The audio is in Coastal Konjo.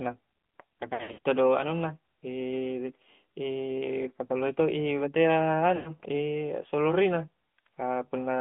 na, paka hajik todo anunna e, paka lohe todo i batea solori na ka punna